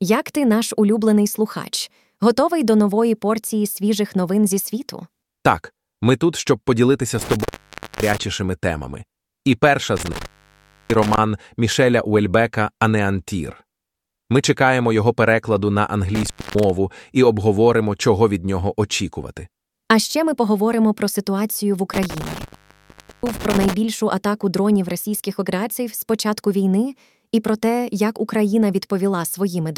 Як ти наш улюблений слухач, готовий до нової порції свіжих новин зі світу? Так, ми тут, щоб поділитися найгарячішими темами. І перша роман Мішеля Уельбека Анеантір. Ми чекаємо його перекладу на англійську мову і обговоримо, чого від нього очікувати. А ще ми поговоримо про ситуацію в найбільшу атаку дронів російських ограцій з початку війни? і про те, як Україна відповіла своїми